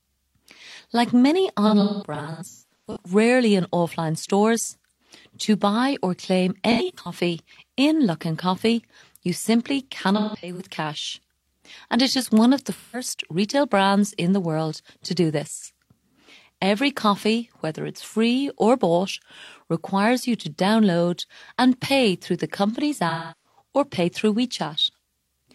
Like many online brands, but rarely in offline stores, to buy or claim any coffee in Luckin Coffee, you simply cannot pay with cash. And it is one of the first retail brands in the world to do this. Every coffee, whether it's free or bought, requires you to download and pay through the company's or pay through WeChat.